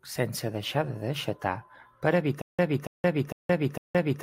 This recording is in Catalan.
sense deixar de deixatar, per a evitar